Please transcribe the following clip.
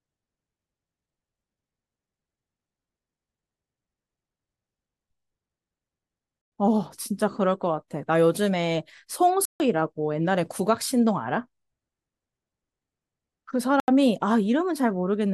어, 진짜 그럴 것 같아. 나 요즘에 송소희라고 옛날에 국악 신동 알아? 그 사람이, 아, 이름은 잘 모르겠는데,